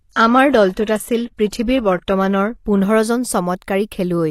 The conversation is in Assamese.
আমাৰ দলটোত আছিল পৃথিৱীৰ বৰ্তমানৰ পোন্ধৰজন চমৎকাৰী খেলুৱৈ